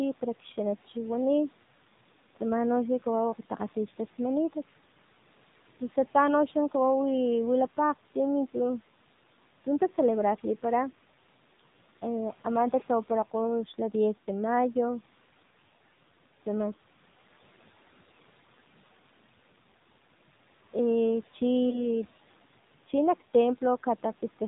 parak xanatkan chiwani, tsama noxa kawau takgalhi xtasmanitat pus atsa noxa kawawi wilapa akgtim tu- tu tacelebrarlipara mama talhawaparakgo xla dies de mayo tsamalhi kakninikan, laknananin chi chinak templo katafestejarlikan